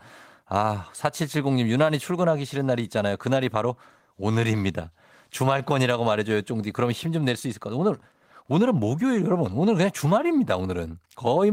아, 4770님, 유난히 출근하기 싫은 날이 있잖아요. 그날이 바로 오늘입니다. 주말권이라고 말해줘요, 쫑디. 그럼 힘 좀 낼 수 있을 것 같아요. 오늘, 오늘은 목요일, 여러분. 오늘 그냥 주말입니다, 오늘은. 거의